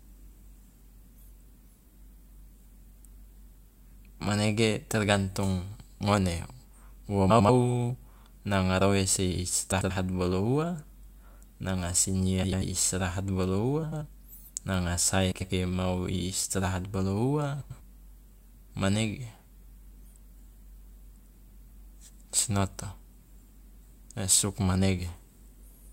manege tergantung ngone wo mau nanga roese i istrahat bolo ua, nanga sinyia i istrahat bolo ua, nanga saeke mau i istrahat bolo ua manege, sinoto e sugmanege.